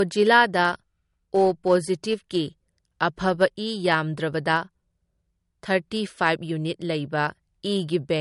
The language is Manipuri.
ꯖꯤꯂꯥꯗ ꯑꯣ ꯄꯣꯖꯤꯇꯤꯚꯒꯤ ꯑꯐꯕ ꯏ ꯌꯥꯝꯗ꯭ꯔꯕꯗ ꯊꯔꯇꯤ ꯐꯥꯏꯕ ꯌꯨꯅꯤꯠ ꯂꯩꯕ ꯏꯒꯤ ꯕꯦꯡꯛ